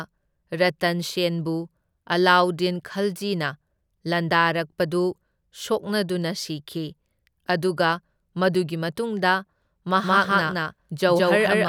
ꯔꯇꯟ ꯁꯦꯟꯗꯨ ꯑꯂꯥꯎꯗꯤꯟ ꯈꯜꯖꯤꯅ ꯂꯥꯟꯗꯥꯔꯛꯄꯗꯨ ꯁꯣꯛꯅꯗꯨꯅ ꯁꯤꯈꯤ, ꯑꯗꯨꯒ ꯃꯗꯨꯒꯤ ꯃꯇꯨꯡꯗ ꯃꯍꯥꯛꯅ ꯖꯧꯍꯔ ꯑꯃ